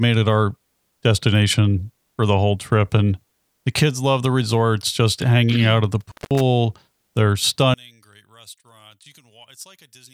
made it our destination for the whole trip, and the kids love the resorts. Just hanging out at the pool. They're stunning, great restaurants. You can walk. It's like a